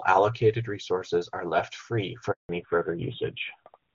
allocated resources are left free for any further usage.